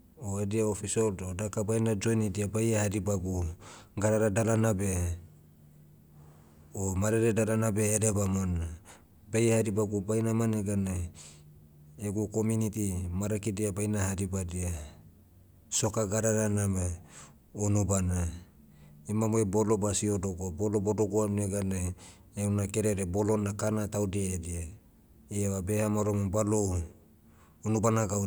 O edia official doh daka baina joinidia baie hadibagu, gadara dalana beh, o marere dalana beh edebamona. Baie hadibagu bainama neganai, egu community, marakidia baina hadibadia, soccer gadarana meh, unubana. Imamuiai bolo basio dogo. Bolo bodogoam neganai, heuna kerere bolo na kana taudia edia. Iava behamaoromum balou. Unubana